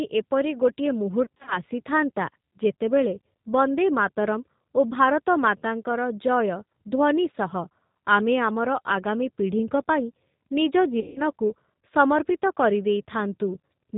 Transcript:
ଏପରି ଗୋଟିଏ ମୁହୂର୍ତ୍ତ ଆସିଥାଆନ୍ତା, ଯେତେବେଳେ "ବନ୍ଦେ ମାତରମ୍" ଓ "ଭାରତମାତାଙ୍କର ଜୟ" ଧ୍ୱନି ସହ ଆମେ ଆମର ଆଗାମୀ ପିଢ଼ିଙ୍କ ପାଇଁ ନିଜ ଜୀବନକୁ ସମର୍ପିତ କରିଦେଇଥାଆନ୍ତୁ,